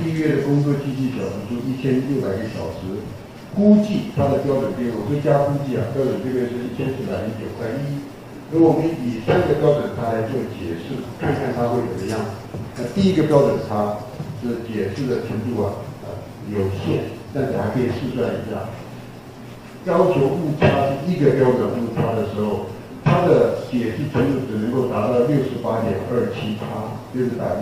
个月的工作机器小时数一千六百个小时，估计它的标准变，我追加估计啊，标准边是一千四百零九块一。如果我们以三个标准差来做解释，看看它会怎么样？那第一个标准差是解释的程度啊，有限，但是还可以试算一下。要求误差是一个标准误差的时候，它的解析程度只能够达到六十八点二七八，就是百